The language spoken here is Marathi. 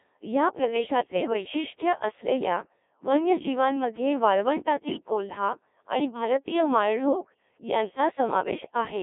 ह्या प्रदेशाचे वैशिष्ट्य असलेल्या वन्यजीवांमध्ये वाळवंटातील कोल्हा आणि भारतीय माळढोक यांचा समावेश आहे.